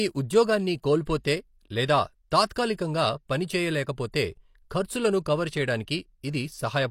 ఉద్యోగాన్ని కోల్పోతే లేదా తాత్కాలికంగా పని చేయలేకపోతే ఖర్చులను కవర్ చేయడానికి ఇది